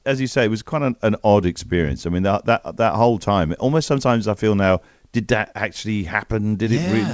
as you say, it was kind of an, an odd experience. I mean, that that that whole time, almost sometimes I feel now did that actually happen? Did yeah. it?